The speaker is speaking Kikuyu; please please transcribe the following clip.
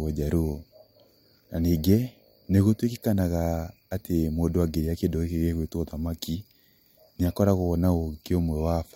njaruo, na ningĩ nĩ gũtuikanaga atĩ mũndũ angĩrĩa kĩndũ gĩkĩ gĩguĩtwo thamaki nĩ akoragwo na ũgĩ ũmwe